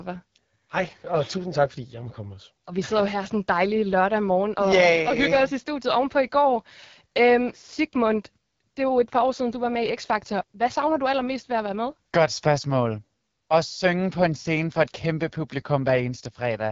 Hej, og tusind tak, fordi jeg må komme også. Og vi sidder jo her sådan en dejlig lørdag morgen og, yeah. og hygger os i studiet ovenpå i går. Øhm, Sigmund, det var jo et par år siden, du var med i X-Factor. Hvad savner du allermest ved at være med? Godt spørgsmål. At synge på en scene for et kæmpe publikum hver eneste fredag.